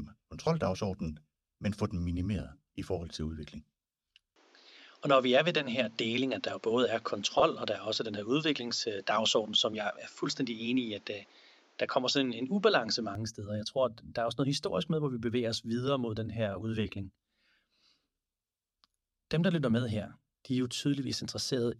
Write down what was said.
kontroldagsordenen, men få den minimeret i forhold til udvikling. Og når vi er ved den her deling, at der jo både er kontrol, og der er også den her udviklingsdagsorden, som jeg er fuldstændig enig i, at øh, der kommer sådan en ubalance mange steder. Jeg tror, at der er også noget historisk med, hvor vi bevæger os videre mod den her udvikling. Dem, der lytter med her, de er jo tydeligvis interesseret